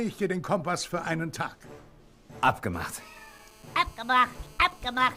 ich dir den Kompass für einen Tag. Abgemacht. Abgemacht, abgemacht.